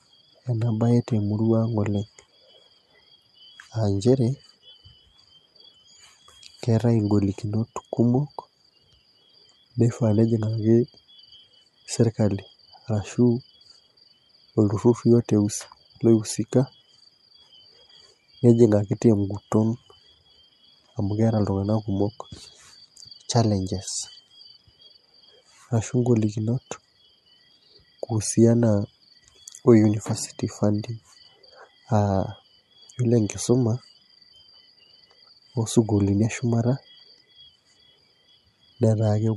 ena bae temurua ang' oleng, aa. nchere keetae igolikinot kumok, neifaa nejingaki sirkali arashu olturur yeyote loisika, nejingaki te nguton amu keeta iltunganak kumok challenges ashu golikinot kuusiana o university funding aa iyiolo enkisuma too sukuulini eshumata, metaa